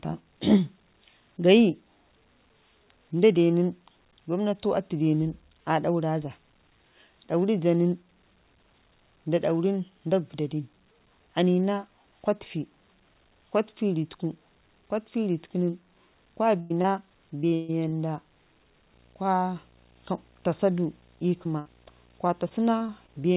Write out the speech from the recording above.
gayi nda dee nən gwana tu atu dee nən aa daura jag, ɗauri jaa nən da dauri nda vədadin annina kwa təfii, kwa təfu nən kwa biina bii naa bee mii wanda kwa taashi du ii kəma, kwa tashi naa bee mii